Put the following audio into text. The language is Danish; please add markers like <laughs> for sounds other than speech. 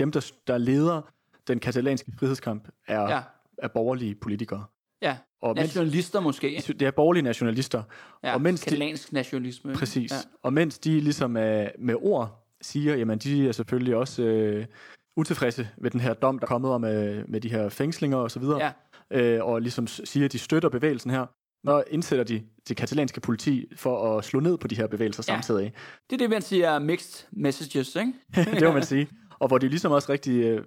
dem, der, der leder den katalanske frihedskamp, er, ja. er borgerlige politikere. Ja, og nationalister mens, måske. Ja. Nation, det er borgerlige nationalister. Ja, og mens katalansk de, nationalisme. Præcis. Ja. Og mens de ligesom er, øh, med ord siger, jamen de er selvfølgelig også øh, utilfredse med den her dom, der kommet om med, øh, med de her fængslinger og så videre, ja. øh, og ligesom siger, at de støtter bevægelsen her, så indsætter de det katalanske politi for at slå ned på de her bevægelser ja. samtidig. Det er det, man siger mixed messages, ikke? <laughs> det må man <laughs> sige. Og hvor de ligesom også rigtig øh,